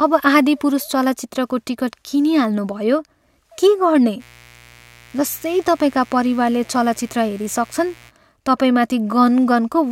अब "आदिपुरुष" चलचित्रको टिकट किनिहाल्नुभयो, के गर्ने? जसै तपाईँका परिवारले चलचित्र हेरिसक्छन्, तपाईँमाथि गनगनको